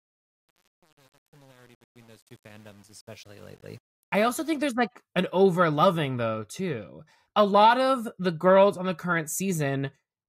I've I've always found a, a similarity between those two fandoms, especially lately. I also think there's like an over loving though too. A lot of the girls on the current season,